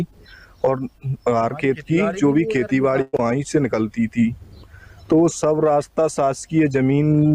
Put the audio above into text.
और आर खेत की जो भी खेती बाड़ी वहीं से निकलती थी तो सब रास्ता शासकीय जमीन